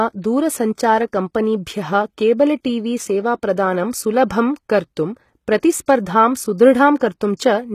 दूरसञ्चारकम्पनीभ्यः केबलटीवीसेवाप्रदानं सुलभं कर्तुं प्रतिस्पर्धां सुदृढां कर्तुं च